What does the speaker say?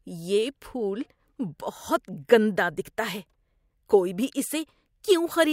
یہ پھول بہت گندا دکھتا ہے۔ کوئی بھی اسے کیوں خریدے